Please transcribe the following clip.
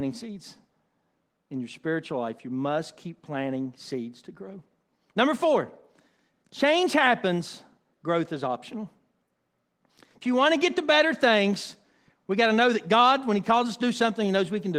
seeds in your spiritual life. You must keep planting seeds to grow. Number four, change happens, growth is optional. If you want to get to better things, we got to know that God, when He calls us to do something, He knows we can do